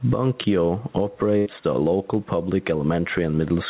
Bunkyo operates the local public elementary and middle